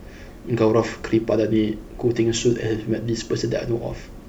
Gaurav Kripalani and Khoo Teng Soon has met this person that I know of